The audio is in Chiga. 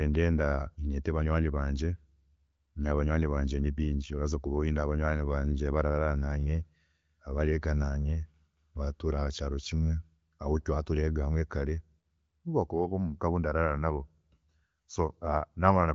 ndenda nyete banywaani bangye, nyine abanywaani bangye nibingi, ndabaasa kuba nyine banywaani bangye abararaara naye, abareega nanye abaratuura hakyaaro kimwe, abu twabiire tureega hamwe kare, nobu bokuba abomuka abu ndatuura nabo, so namara